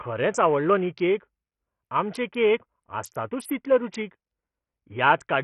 खरेंच आवडलो न्ही केक? आमचे केक आसतातूच तितले रुचीक. याद काडीत